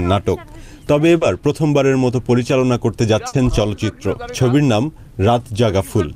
নাটক তবে এবার প্রথমবারের মতো পরিচালনা করতে যাচ্ছেন চলচ্চিত্র ছবির নাম রাত জাগা ফুল